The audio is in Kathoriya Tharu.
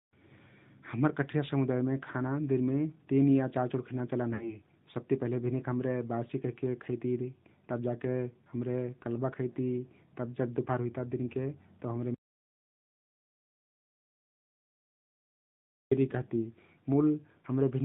हम्मर कठरिया समुदायमे खाना दिनमे तिन या चार चार चोट खैना चलन । सबति पहिले भिनहिक हमरे बासी कहिके खैती तब जाके हमरे कल्बा खैती तब जब दुपहर हुइता दिनके तउ बेरी कहती । मुल हमरे